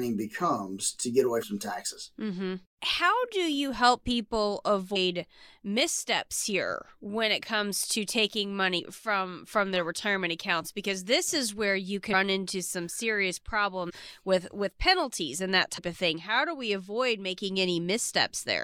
becomes to get away some taxes. Mm-hmm. How do you help people avoid missteps here when it comes to taking money from from their retirement accounts? Because this is where you can run into some serious problems with with penalties and that type of thing. How do we avoid making any missteps there?